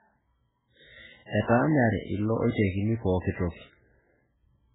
Etaanyare ilo oitekini pooki toki